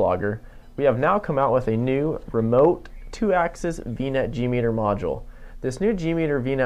logger, we have now come out with a new remote two-axis VNet G-meter module. This new G-meter VNet